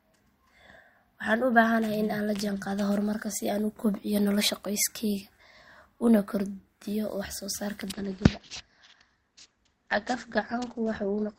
Waxaan u baahanahay in aan la jaanqaado horumarka si aan u kobciyo nolosha qoyskayga una kordhiyo waxsoosaarka dalagyada. Cagaf-gacanku waxa uu noqon